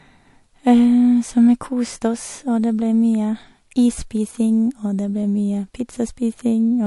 Så vi koste oss, og det ble mye is-spising, og det ble mye pizza-spising